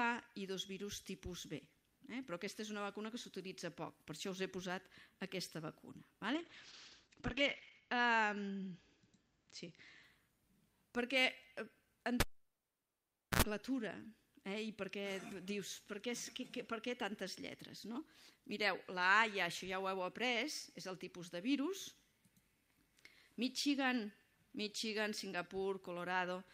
A i dos virus tipus B. Eh? Però aquesta és una vacuna que s'utilitza poc, per això us he posat aquesta vacuna. Vale? Perquè, ehm, sí, perquè eh, entengueu nomenclatura, Eh? I per què dius, per què, que, que, per què tantes lletres? No? Mireu, la A ja, això ja ho heu après, és el tipus de virus. Michigan, Michigan, Singapur, Colorado,